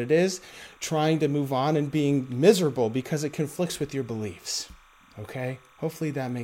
it is, trying to move on and being miserable because it conflicts with your beliefs. Okay? Hopefully that makes